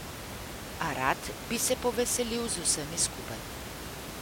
A rad bi se poveselil z vsemi skupaj.